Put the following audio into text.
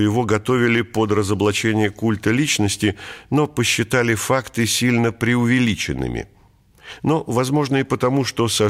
его готовили под разоблачение культа личности, но посчитали факты сильно преувеличенными. Но, возможно, и потому, что